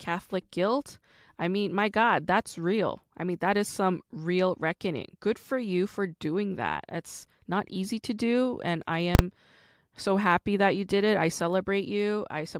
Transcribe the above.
Catholic guilt. I mean, my God, that's real. I mean, that is some real reckoning. Good for you for doing that. It's not easy to do, and I am so happy that you did it. I celebrate you, I